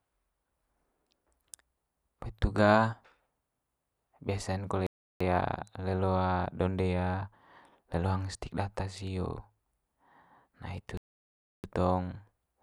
Poli hitu gah biasa'n kole lelo donde lelo hang stik data sio. Nah hitu tong,